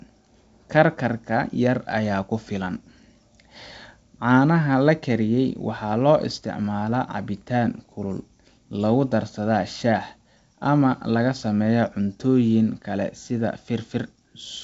karkar yar ayaa ku filan. Caanaha la kariyey waxaa loo isticmaalaa cabitaan kulul, lagu darsadaa shaah, ama laga sameeyaa cuntooyin kale sida fir-fir,